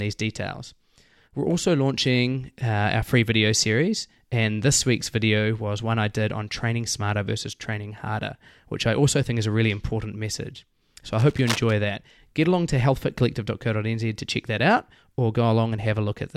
these details. We're also launching uh, our free video series, and this week's video was one I did on training smarter versus training harder, which I also think is a really important message. So I hope you enjoy that. Get along to healthfitcollective.co.nz to check that out, or go along and have a look at